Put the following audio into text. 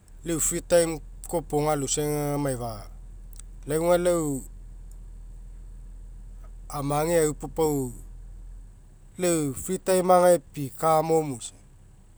lau eu fri- taim aloisai kopoga aga maifa lau aga lau amage aui puo pau lau eu fri- taim aga pikamo moisa.